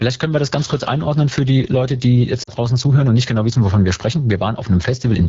Vielleicht können wir das ganz kurz einordnen für die Leute, die jetzt draußen zuhören und nicht genau wissen, wovon wir sprechen. Wir waren auf einem Festival in